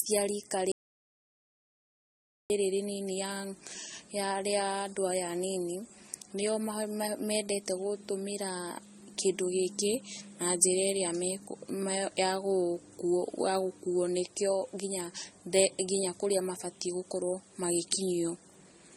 cia riika rĩrĩ rĩnini rĩa andũ aya anini. Nĩo mendete gũtũmĩra kĩndũ gĩkĩ na njĩra ĩrĩa [mh] ya gũkuo ni kĩo nginya kũrĩa mabatiĩ gũkorwo magĩkinyio.